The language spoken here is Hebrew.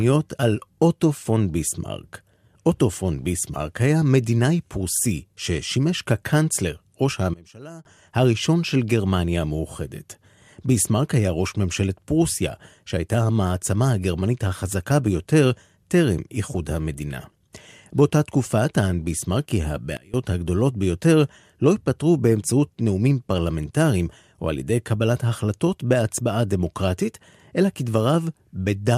שניות על אוטו פון ביסמרק. אוטו פון ביסמרק היה מדינאי פרוסי ששימש כקנצלר, ראש הממשלה, הראשון של גרמניה המאוחדת. ביסמרק היה ראש ממשלת פרוסיה, שהייתה המעצמה הגרמנית החזקה ביותר טרם איחוד המדינה. באותה תקופה טען ביסמרק כי הבעיות הגדולות ביותר לא ייפתרו באמצעות נאומים פרלמנטריים או על ידי קבלת החלטות בהצבעה דמוקרטית, אלא כדבריו, בדם